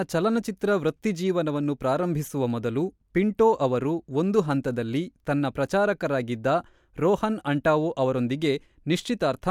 ಚಲನಚಿತ್ರ ವೃತ್ತಿಜೀವನವನ್ನು ಪ್ರಾರಂಭಿಸುವ ಮೊದಲು, ಪಿಂಟೋ ಅವರು ಒಂದು ಹಂತದಲ್ಲಿ ತನ್ನ ಪ್ರಚಾರಕರಾಗಿದ್ದ ರೋಹನ್ ಆಂಟಾವೊ ಅವರೊಂದಿಗೆ ನಿಶ್ಚಿತಾರ್ಥ